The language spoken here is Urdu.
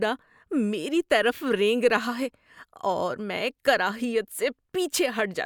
میری طرف رینگ رہا ہے اور میں کراہیت سے پیچھے ہٹ